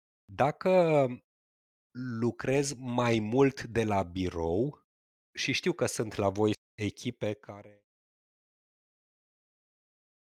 Dacă lucrez mai mult de la birou și știu că sunt la voi echipe care lucrează mai mult de la birou